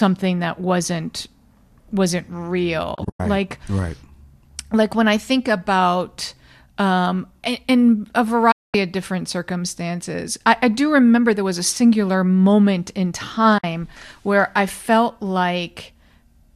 something that wasn't wasn't real. Right. Like right. Like when I think about um, in a variety of different circumstances. I, I do remember there was a singular moment in time where I felt like,